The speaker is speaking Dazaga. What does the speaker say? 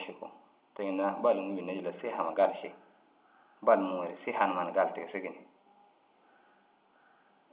koo. Te ginna bol ûŋii bênne jillar siha huma gali ši. Bol mûuŋore siha numa na gali tigisigi ni